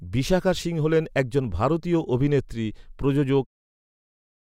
বিশাখা সিং হলেন একজন ভারতীয় অভিনেত্রী, প্রযোজক এবং উদ্যোক্তা।